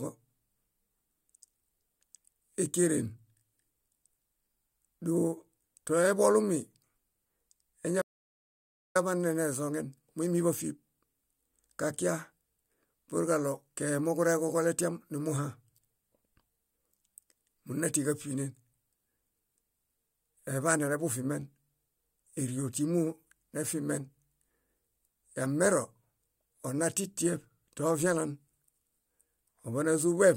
Ékeren, dóo toeḃolumi, eñaḃamoṗe banenezoŋen móimibafieb, kakia purġaɭo kee muġureġoġoletiam numuhã, núnatiġaṗinen eḃaneleḃuṗimen. Ério tímo nefimen. Yamero, onatitiṗ tiovialan oḃaan názuḃu